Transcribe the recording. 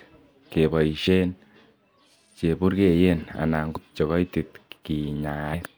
kepoisyen cheburgeyen anan che kaitit kenyaen